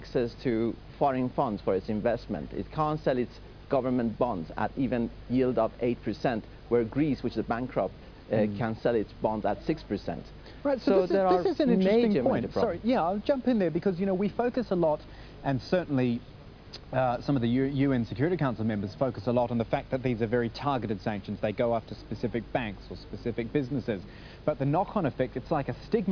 access to foreign funds for its investment. It can't sell its government bonds at even yield of 8%, where Greece, which is bankrupt, uh, mm. can sell its bonds at 6%. Right, so, so this, is, this is an interesting point. Sorry, yeah, I'll jump in there because, you know, we focus a lot, and certainly uh, some of the U UN Security Council members focus a lot on the fact that these are very targeted sanctions. They go after specific banks or specific businesses. But the knock on effect, it's like a stigma,